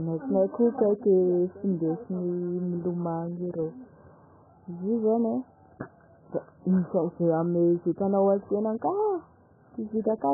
akognaia koa kaiky e findesigny milomagno io rô, izy io zany e da izay ame zay hitanao ansena agny da hividy ankazo